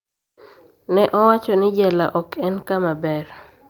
Ne owacho ni jela ok en kama ber